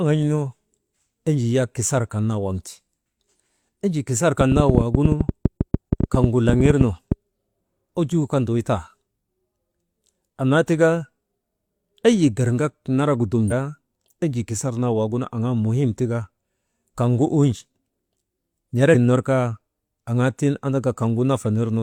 aŋan̰nu, enjii yak kisar kan naa waŋ ti, enjii kisar kan naa waagunu kaŋgu laŋir kaa ojuu kaa nduy tan, annaa tika eyi gerŋek naragu dum jaa enjii kisar naa waagunu aŋaa muhim tika kaŋgu uji n̰eregin ner kaa aŋaa tiŋ andaka kaŋgu nafanirnu